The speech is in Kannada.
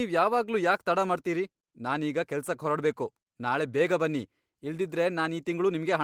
ನೀವ್ ಯಾವಾಗ್ಲೂ ಯಾಕ್ ತಡ ಮಾಡ್ತೀರಿ? ನಾನೀಗ ಕೆಲ್ಸಕ್ ಹೊರಡ್ಬೇಕು! ನಾಳೆ ಬೇಗ ಬನ್ನಿ, ಇಲ್ದಿದ್ರೆ ನಾನ್ ಈ ತಿಂಗ್ಳು ನಿಮ್ಗೆ